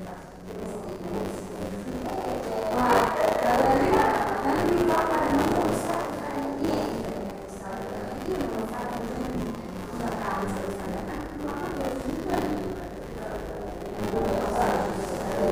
fatto tutti questi corsi. Oh, Guarda, veramente